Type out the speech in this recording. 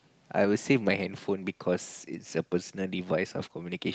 I would save my handphone because it's a personal device of communication